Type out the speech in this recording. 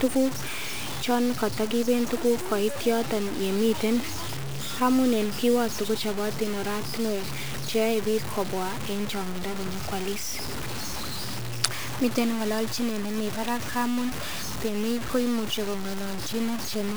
tuguk choon kotokipen tuguk koit yotoni yemiten amun en kiwoto kochopotin oratinwek cheyoe biik kobwa en chingindo kinyokwolis miten ng'onlolchinet nemiten barak ngamun temik komuche kong'ololchin ak